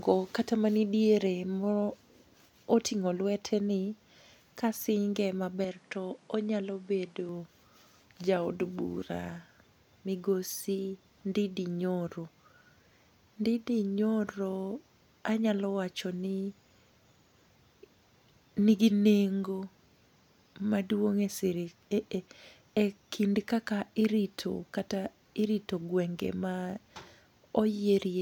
kata manidiere moting'o lueteni, kasinge maber to onyalo bedo jaod bura migosi Ndindi Nyoro. Ndindi Nyoro anyalo wacho ni ni in nengo maduong' e sirik ekind kaka irito gwenge ma oyierie.